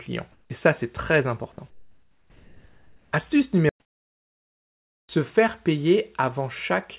client. Et ça, c'est très important. Astuce numéro se faire payer avant chaque